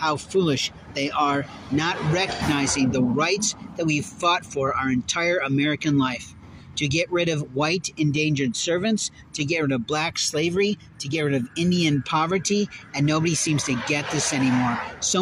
How foolish they are, not recognizing the rights that we've fought for our entire American life to get rid of white endangered servants, to get rid of black slavery, to get rid of Indian poverty, and nobody seems to get this anymore. So